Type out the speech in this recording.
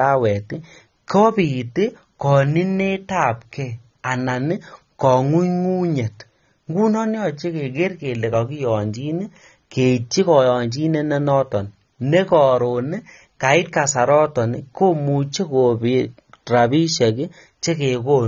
arawet kobiit koninetab gei anan kongungunyet ingunon yoche kegeer kele kokiyonjin keityi koyonjinet nenoton nekoron. Kait kasaroton komuche kobiit rapisiek chekekonun